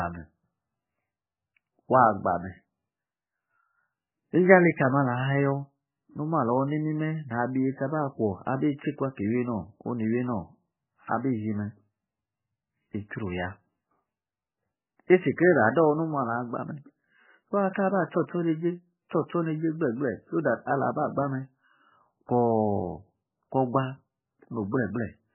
meh, waa gba meh, njaleka ameh alaa yor omu ala imimime alabi iyetsi aba kwa alabi itsi-ku aki iwienor oni iwienor abi ishie meh itchru ya. itsekre irradour omu alagba meh nwa aka ba' tsorniejie gble, gble so that alaba gba meh ko, ko gba no gble gble